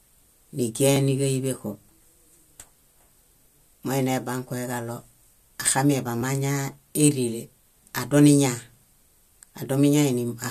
nigien níġaiḃẽko. Moinebãkueġaɭo axamiḃamaŋaa érirele adoniñaa, adoniñainiaxamiḃamimo